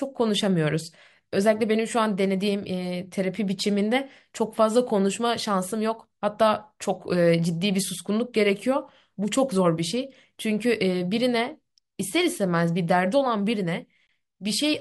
çok konuşamıyoruz. Özellikle benim şu an denediğim e, terapi biçiminde çok fazla konuşma şansım yok. Hatta çok e, ciddi bir suskunluk gerekiyor. Bu çok zor bir şey. Çünkü e, birine ister istemez bir derdi olan birine bir şey